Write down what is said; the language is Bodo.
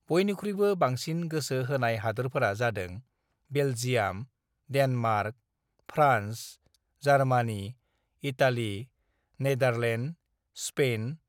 बयनिख्रुइबो बांसिन गोसो होनाय हादोरफोरा जादों- Belgium, Denmark, France, Germany, Italy, Netherland, Spain